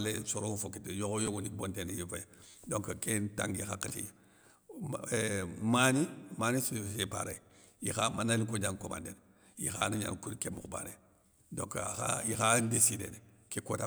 falé, soronŋa fo kita, gnokho yogoni ya bonténé iy fé, donc, kén ntagui hakhéti, om éhhhh. Mani, mani sé pareéy, ikha manayélinko gna nkomandéné, ikha na gna na kom kén mokhobanéya, donc akha ikha ya ndéssidéné, ké kota